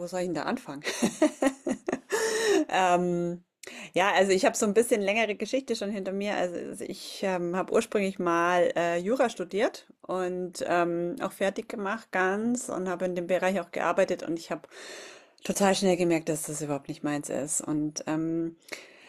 wo soll ich denn da anfangen? Ähm, ja, also ich habe so ein bisschen längere Geschichte schon hinter mir. Also, also ich, ähm, habe ursprünglich mal, äh, Jura studiert und, ähm, auch fertig gemacht ganz und habe in dem Bereich auch gearbeitet und ich habe total schnell gemerkt, dass das überhaupt nicht meins ist und, ähm,